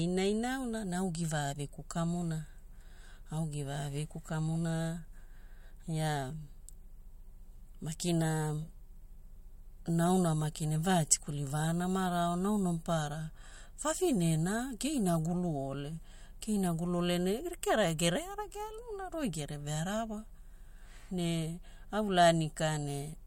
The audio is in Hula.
inaina auna na au givaaviku kamuna. Au givaaviku kamuna ia makina nauna makina eva tikuli vanamarao nauna maparara vavine na geinaguluole. Geinaguluole ne rekeara e gereara gealuna roigere vearawa. Ne au laani ka ne